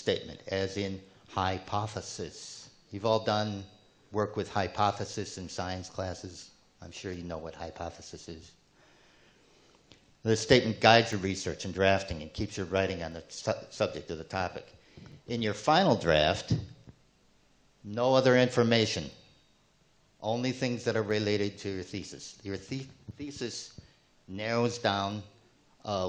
statement, as in hypothesis. You've all done work with hypothesis in science classes. I'm sure you know what hypothesis is. The statement guides your research and drafting and keeps your writing on the su subject of the topic. In your final draft, no other information, only things that are related to your thesis. Your thesis narrows down uh,